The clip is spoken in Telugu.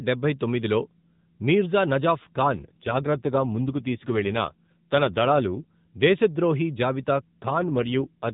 డబ్బై తొమ్మిదిలో, మీర్జా నజాఫ్ ఖాన్ జాగ్రత్తగా ముందుకు తీసుకువెళ్లిన తన దళాలు దేశద్రోహి జబితా ఖాన్ మరియు